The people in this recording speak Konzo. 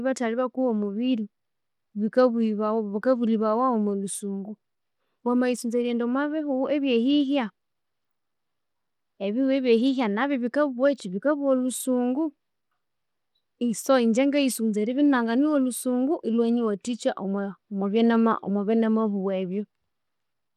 mibiri bikabulhibawa omwa lhusungu wamaghisunza erighenda omwa bihugho ebyeyihya ebihugho ebyeyihya nabyu bikabugha aki olhusungu iso ingye ngayisunza eribya inanganigha olhusungu olhwangananyiwathikya omwabyanamabugha ebyo.